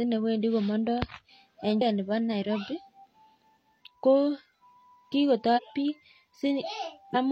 newendi komandoi eng chulet nebo Nairobi ko kikotoret biik ngamun